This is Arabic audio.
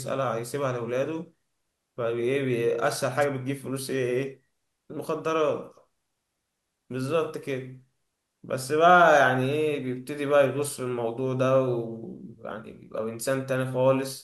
يسألها هيسيبها لاولاده فايه بي- اسهل حاجه بتجيب فلوس ايه ايه المخدرات بالظبط كده بس بقى يعني ايه بيبتدي بقى يغوص في الموضوع ده ويعني بيبقى انسان تاني خالص